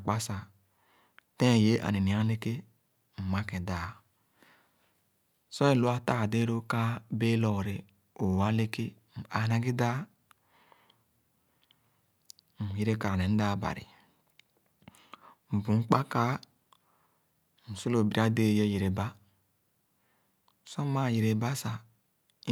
kpa sah, tẽẽnyẽẽ aninya- eleké, mmaken daa Sor é lua tãã- déé loo kaa bẽẽ lɔɔre ooh-ooh deké, m-aa na ghe daa, myere kara ne mdaa bari. Mbüün kpa kaa, msu lo bira-déé ye-yereba. Sor man yereyeba sah,